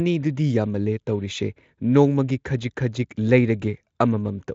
ꯑꯅꯤꯗꯨꯗꯤ ꯌꯥꯝꯃꯜꯂꯦ ꯇꯧꯔꯤꯁꯦ ꯅꯣꯡꯃꯒꯤ ꯈꯖꯤꯛ ꯈꯖꯤꯛ ꯂꯩꯔꯒꯦ ꯑꯃꯃꯝꯇ